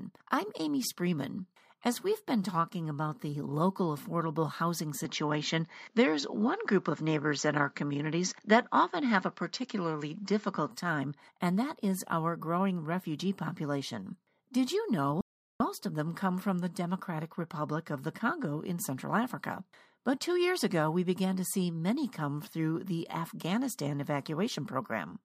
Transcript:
I'm Amy Spreeman. As we've been talking about the local affordable housing situation, there's one group of neighbors in our communities that often have a particularly difficult time, and that is our growing refugee population. Did you know most of them come from the Democratic Republic of the Congo in Central Africa? But two years ago, we began to see many come through the Afghanistan evacuation program.